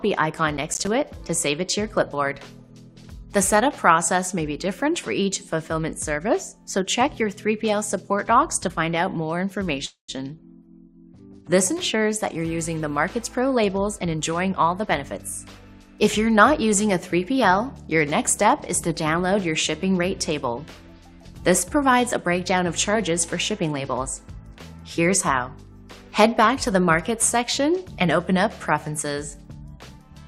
icon next to it to save it to your clipboard. The setup process may be different for each fulfillment service, so check your 3PL support docs to find out more information. This ensures that you're using the Markets Pro labels and enjoying all the benefits. If you're not using a 3PL, your next step is to download your shipping rate table. This provides a breakdown of charges for shipping labels. Here's how. Head back to the Markets section and open up Preferences.